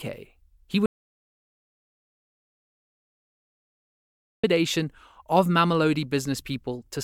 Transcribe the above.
He was intimidation of Mamelodi business people to